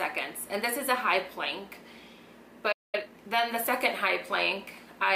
seconds. And this is a high plank, but then the second high plank